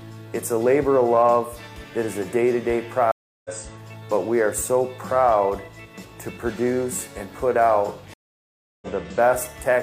It's a labor of love it is a day-to-day process, but we are so proud to produce and put out of the best